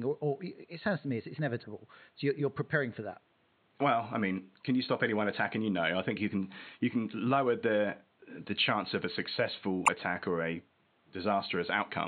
or, or it sounds to me it's, it's inevitable? So you're, you're preparing for that. Well, I mean, can you stop anyone attacking you? know, I think you can. You can lower the the chance of a successful attack or a disastrous outcome.